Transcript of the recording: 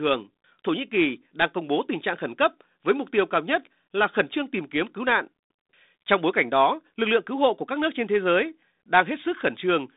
hưởng. Thổ Nhĩ Kỳ đang công bố tình trạng khẩn cấp với mục tiêu cao nhất là khẩn trương tìm kiếm cứu nạn. Trong bối cảnh đó, lực lượng cứu hộ của các nước trên thế giới đang hết sức khẩn trương